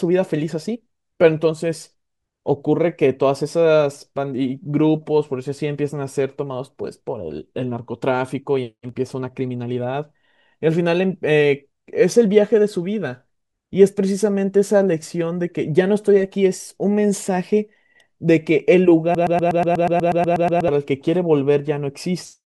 su vida feliz así, pero entonces ocurre que todas esas band y grupos, por eso así, empiezan a ser tomados pues por el, el narcotráfico y empieza una criminalidad. Y al final em- eh, es el viaje de su vida y es precisamente esa lección de que ya no estoy aquí, es un mensaje de que el lugar al que quiere volver, ya no existe